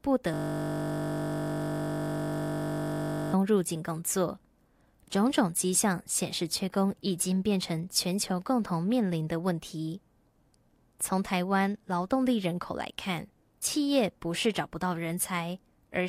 不得工入境工作。种种迹象显示，缺工已经变成全球共同面临的问题。从台湾劳动力人口来看，企业不是找不到人才。而